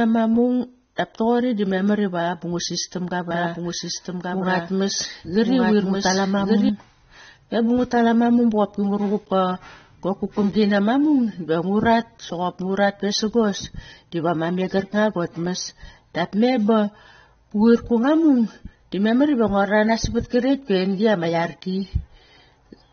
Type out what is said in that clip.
nama mung, dap toqori do memar iva ngu sis tamga vara gungat mas qari quir ngu tal ama mung. Me ba ngu tal ama mung ba qop ngu ruqup gua kukpom gi nama mung, ve ngurat, soqop ngu rat pesagos diva ma meng karkanga guat mas Dap me ba quir gunga mung da memar iva ngua roranas na vat karekt gueng-gi ama yarki.